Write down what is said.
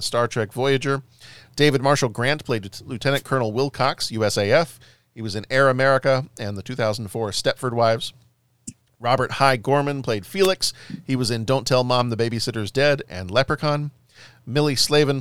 Star Trek Voyager. David Marshall Grant played Lieutenant Colonel Wilcox, USAF. He was in Air America and the 2004 Stepford Wives. Robert Hy Gorman played Felix. He was in Don't Tell Mom the Babysitter's Dead and Leprechaun. Millie Slavin